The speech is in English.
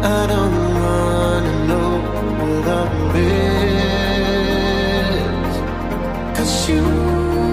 I don't wanna know what I miss Cause you